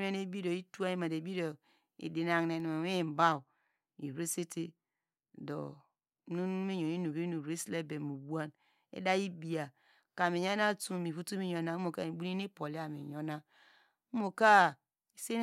miyun ebiryor ituwa okuno midiana hine muiwinba mivrasete do nu miyan inuvru inuvro isilebem nu ubuwan inda ibiya, kam miyan atum mivoto miyana mivotun ipohya miyuna umoka, isen